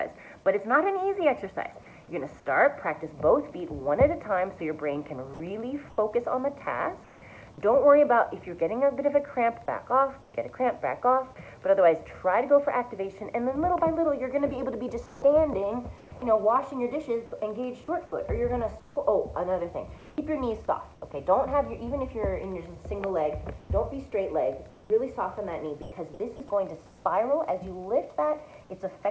but it's not an easy exercise. You're going to start, practice both feet one at a time so your brain can really focus on the task. Don't worry about if you're getting a bit of a cramp, back off, get a cramp, back off. But otherwise, try to go for activation, and then little by little, you're going to be able to be just standing, you know, washing your dishes, engage short foot, or you're going to, oh, another thing, keep your knees soft, okay? Don't have your, even if you're in your single leg, don't be straight leg, really soften that knee, because this is going to spiral as you lift that, it's affecting